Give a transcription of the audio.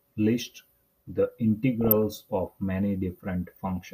list the integrals of many different functions.